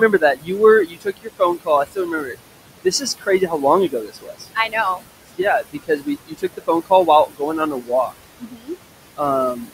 remember that. You were, you took your phone call. I still remember it. This is crazy how long ago this was. I know. Yeah, because we you took the phone call while going on a walk mm-hmm. um,